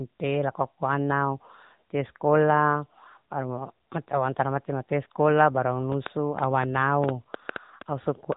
te lakoana te skola baru mate sekolah baru aunusu. au wanao, au suku